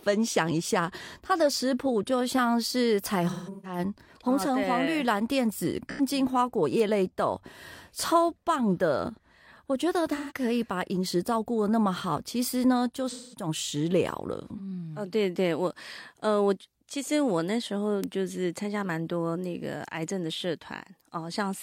分享一下。它的食谱就像是彩虹餐。红橙黄绿蓝靛紫，根茎花果叶类豆，超棒的。我觉得他可以把饮食照顾的那么好，其实呢，就种食疗了。嗯，哦，对对，我，呃，我其实我那时候就是参加蛮多那个癌症的社团哦，像